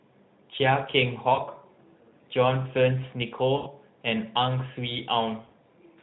Chia Keng Hock John Fearns Nicoll and Ang Swee Aun